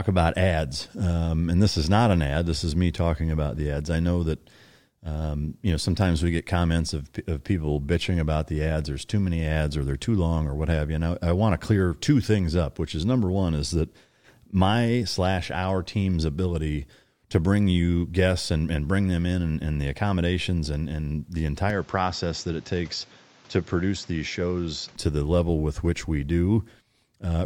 about ads. Um, and this is not an ad, this is me talking about the ads. I know that, um, you know, sometimes we get comments of, of people bitching about the ads, there's too many ads or they're too long or what have you. And I, I want to clear two things up, which is number one is that my slash our team's ability to bring you guests and, and bring them in and, and the accommodations and, and the entire process that it takes to produce these shows to the level with which we do uh,